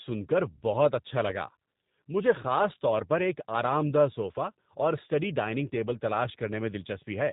سن کر بہت اچھا لگا! مجھے خاص طور پر ایک آرام دہ صوفہ اور اسٹڈی ڈائننگ ٹیبل تلاش کرنے میں دلچسپی ہے۔